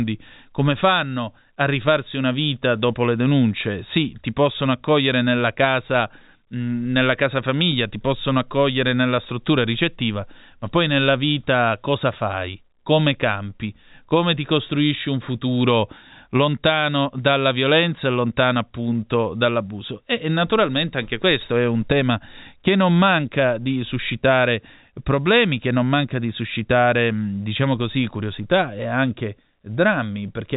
come fanno a rifarsi una vita dopo le denunce? Sì, ti possono accogliere nella casa mm, nella casa famiglia, ti possono accogliere nella struttura ricettiva, ma poi nella vita cosa fai? Come campi? Come ti costruisci un futuro lontano dalla violenza e lontano appunto dall'abuso. E, e naturalmente anche questo è un tema che non manca di suscitare problemi, che non manca di suscitare, diciamo così, curiosità e anche drammi, perché